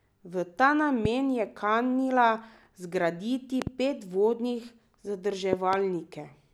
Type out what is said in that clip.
V ta namen je kanila zgraditi pet vodnih zadrževalnike.